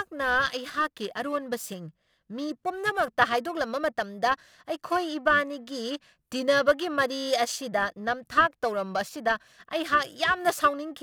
ꯅꯍꯥꯛꯅ ꯑꯩꯍꯥꯛꯀꯤ ꯑꯔꯣꯟꯕꯁꯤꯡ ꯃꯤ ꯄꯨꯝꯅꯃꯛꯇ ꯍꯥꯏꯗꯣꯛꯂꯝꯕ ꯃꯇꯝꯗ ꯑꯩꯈꯣꯏ ꯏꯕꯥꯅꯤꯒꯤ ꯇꯤꯟꯅꯕꯒꯤ ꯃꯔꯤ ꯑꯁꯤꯗ ꯅꯝꯊꯥꯛ ꯇꯧꯔꯝꯕ ꯑꯁꯤꯗ ꯑꯩꯍꯥꯛ ꯌꯥꯝꯅ ꯁꯥꯎꯅꯤꯡꯈꯤ